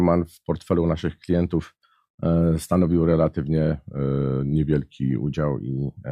w portfelu naszych klientów e, stanowił relatywnie niewielki udział i